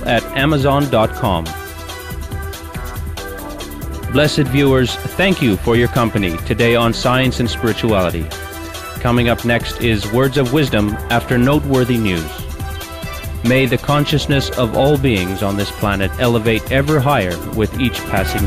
at amazon.com. Blessed viewers, thank you for your company today on Science and Spirituality. Coming up next is Words of Wisdom after Noteworthy News. May the consciousness of all beings on this planet elevate ever higher with each passing